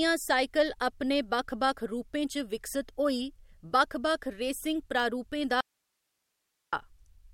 Cycle अपने बक्ख बक्ख रूपें च विकसत होई, बक्ख बक्ख रेसिंग प्रारूपें दा गेआ।